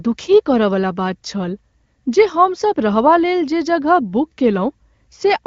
दुखी करयवला बात छल जे, हमसभ रहबालेल जे जगह बुक कयलहुँ से